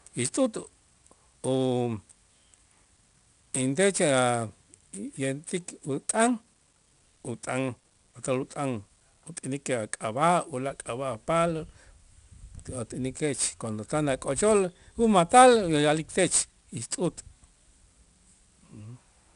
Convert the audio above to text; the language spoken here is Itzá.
ixt'ut' intech a' yentik ut'an ut'an patal ut'an ut'änik a k'ab'a', ulaak' k'ab'a' apaal, a' t'änikech cuando tan ak'ochol jun atal uya'lik tech ixt'ut'.